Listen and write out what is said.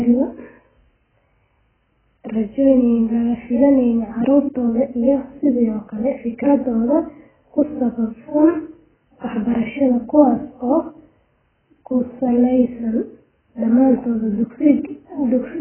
la yimaadaan rajooyin laga filayo carruurtooda, iyo sidoo kale fikrado ku saabsan waxbarashada kuwaas oo ku salaysan dhammaan